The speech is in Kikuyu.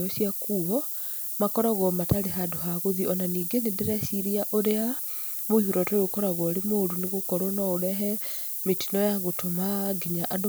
ciakuo, makoragwo matarĩ handũ ha gũthii, ona ningĩ nĩndĩreciria ũrĩa mũihũro ta ũyũ ũkoragwo ũrĩ mũru nĩgũkorwo no ũrehe mĩtino ya gũtũma nginya andũ